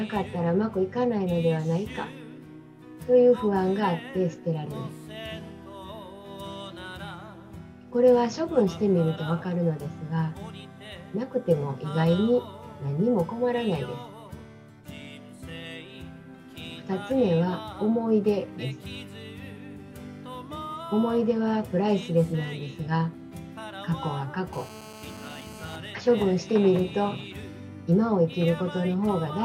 かったらうまくいかないのではないかという不安があって捨てられないこれは処分してみるとわかるのですがなくても意外に何も困らないです2つ目は思い出です思い出はプライスレスなんですが過去は過去処分してみると今を生きることの方が大